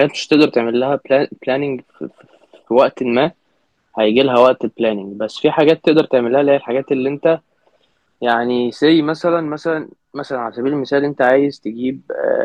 حاجات مش تقدر تعمل لها بلا- planning في وقت ما هيجي لها وقت planning بس في حاجات تقدر تعملها اللي هي الحاجات اللي انت يعني زي مثلا مثلا مثلا على سبيل المثال انت عايز تجيب آه،